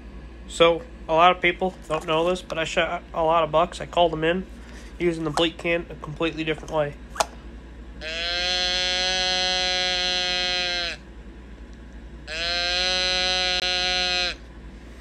So a lot of people don't know this, but I shot a lot of bucks. I called them in using the bleat can a completely different way.